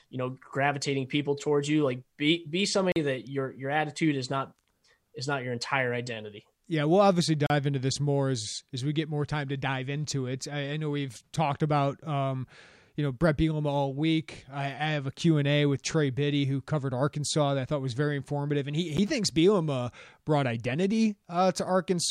you know, gravitating people towards you. Like, be be somebody that your your attitude is not is not your entire identity. Yeah, we'll obviously dive into this more as as we get more time to dive into it. I, I know we've talked about um, you know Brett Bielema all week. I, I have a Q and A with Trey Biddy who covered Arkansas that I thought was very informative, and he he thinks Bielema brought identity uh, to Arkansas,